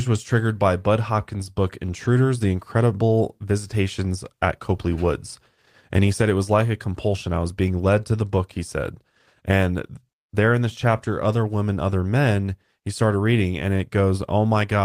was triggered by Bud Hopkins' book Intruders, The Incredible Visitations at Copley Woods. And he said it was like a compulsion. I was being led to the book, he said. And there in this chapter, Other Women, Other Men, he started reading and it goes, Oh my God,